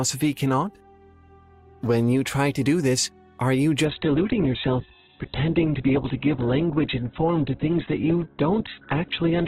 philosophy cannot? When you try to do this, are you just deluding yourself, pretending to be able to give language and form to things that you don't actually